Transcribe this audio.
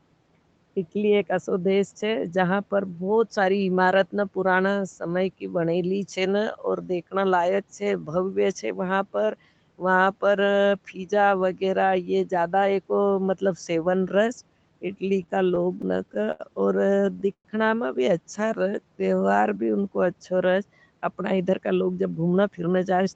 इतली एक असो देश है, जहाँ पर बहुत सारी इमारतन पुराना समय की बनेली हैं न। और देखना लायत है, भववे हैं वहाँ पर। वहाँ पर फीजा वगेरा ये जादा एको मतलब सेवन रश। इतली का लोग न कर, और देखना में भी अच्छा रश, पेवार भी उनको अच्छो रश। अपना इधर का लोग जब भूमना फिरन जायें